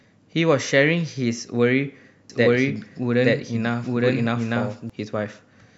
he was sharing his worry that he wouldn't enough good enough for his wife